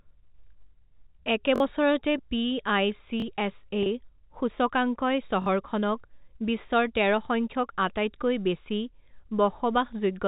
একে বছৰতে পি.আই.চি.এছ.এ. সূচকাংকই চহৰখনক বিশ্বৰ তেৰ সংখ্যক আটাইতকৈ বেছি বসবাসযোগ্য